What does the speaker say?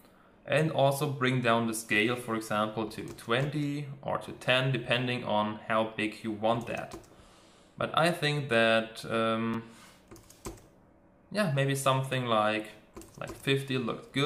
and also bring down the scale, for example, to 20 or to 10, depending on how big you want that. But I think that, um, yeah, maybe something like, like 50 looked